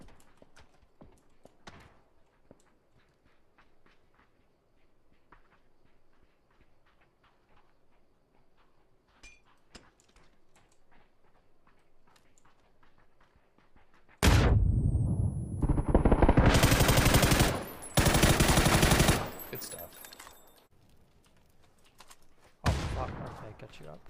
Okay, got you up,